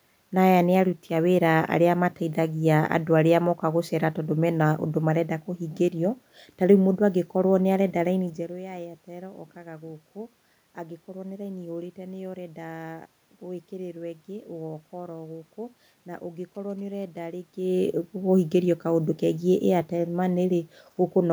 na aya nĩ aruti a wĩra arĩa mateithagia andũ arĩa moka gũcera tondũ mena ũndũ marenda kũhingĩrrio. Ta rĩu mũndũ angĩkorwo nĩ arenda raini njerũ ya Airtel, okaga gũkũ, angĩkorwo nĩ raini yũrĩte, nĩ yo ũrenda gwĩkĩrĩrwo ĩngĩ, ũgoka o ro gũkũ, na ũngĩkorwo nĩ ũrenda rĩngĩ kũhingĩrio kaũndu kegiĩ Airtel Money rĩ, gũkũ no